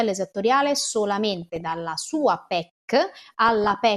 esattoriale solamente dalla sua PEC alla